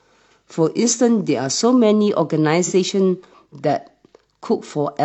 for instance there are so many organisations that cook for